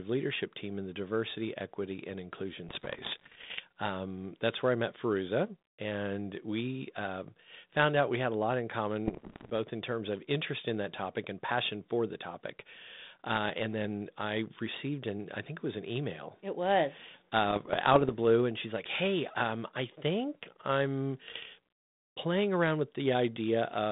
leadership team in the diversity, equity, and inclusion space. Um, that's where I met Feruza and we uh, found out we had a lot in common, both in terms of interest in that topic and passion for the topic. Uh, and then I received an, I think it was an email. It was uh, out of the blue, and she's like, "Hey, um, I think I'm playing around with the idea